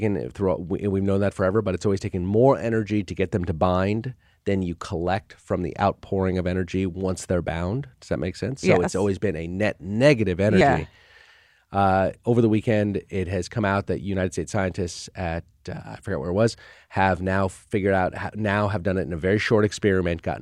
taken throughout we've known that forever but it's always taken more energy to get them to bind than you collect from the outpouring of energy once they're bound does that make sense yes. so it's always been a net negative energy yeah. uh, over the weekend it has come out that united states scientists at uh, i forget where it was have now figured out now have done it in a very short experiment gotten